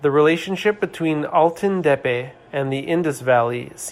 The relationship between Altyn-Depe and the Indus Valley seems